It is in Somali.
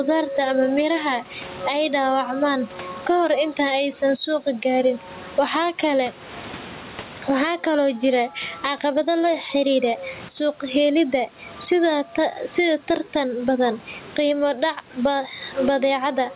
khudaarta ama miraha ay dhaawacmaan kahor inta aysan suuqa gaarin. Waxaa kaloo jira caqabado la xiriira suuq-helidda, sida tartan badan, qiimo dhaca badeecada,